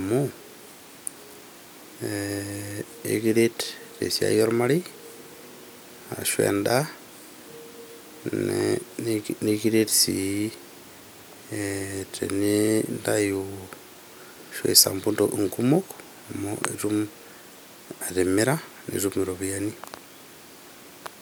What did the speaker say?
ekiret ee tesiai ormarei ashu endaa , nikiret sii ee tenisampuk nkumok amu itum atimira nitum iropiyiani.